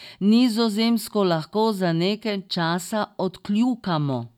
Nizozemsko lahko za nekaj časa odkljukamo.